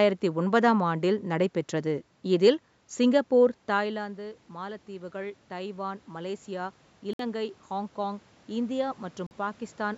இரண்டாயிரத்து ஒன்பதாம் ஆண்டில் நடைபெற்றது, இதில் சிங்கப்பூர், தாய்லாந்து, மாலத்தீவுகள், Taiwan, Malaysia, Ilangai, Hong Kong, India மற்றும் பாகிஸ்தான்